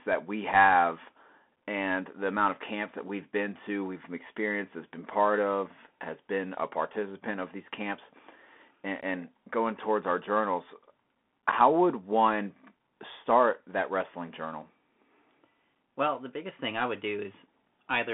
that we have and the amount of camps that we've been to, we've experienced, has been part of, has been a participant of these camps, and, and going towards our journals, how would one start that wrestling journal? Well, the biggest thing I would do is either